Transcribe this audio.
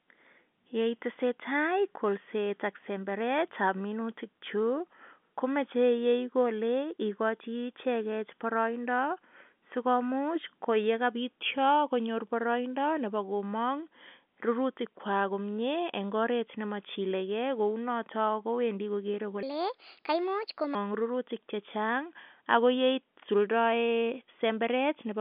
Ya itesetai kolset ak semberetab minutik chu komache ye igole igochi icheget boroido sikomuch ko yekabityo konyor boroindo nebo komong rurutikwak komye en oret nemochilege. Kou noto kowendi kogere kole kaimuch komong rurutik che chang ago ye isuldaen semberet nebo